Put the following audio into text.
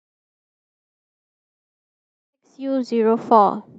nine Z X U zero four